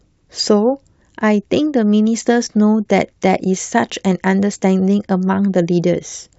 so I think the ministers know that there is such an understanding among the leaders